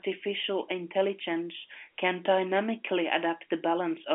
AI can dynamically adapt the balance of